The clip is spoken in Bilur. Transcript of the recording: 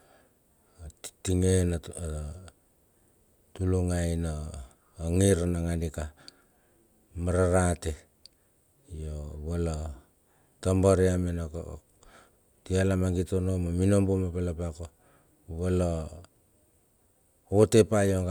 tinge atulungai na ngir nangadika ma rarate iava tabar ia me tialamagit onno ma minobo ma palapaka vala ote pa iotka